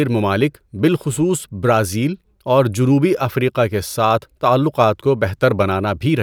ممالک بالخصوص برازیل اور جنوبی افریقہ کے ساتھ تعلقات کو بہتر بنانا بھی